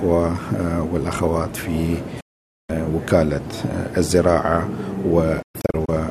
والاخوات في وكاله الزراعه والثروه